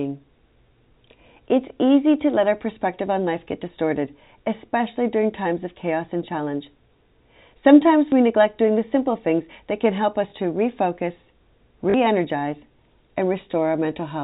It's easy to let our perspective on life get distorted, especially during times of chaos and challenge. Sometimes we neglect doing the simple things that can help us to refocus, re energize, and restore our mental